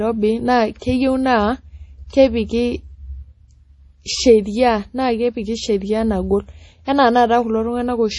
Nairobi naa keyou naa kepikii sheria, naakepiki  sheria nagol. Enaanata kulo tung'anak oshi